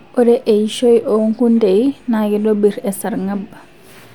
Ore eishoii oo kundeii na kitobir esarngab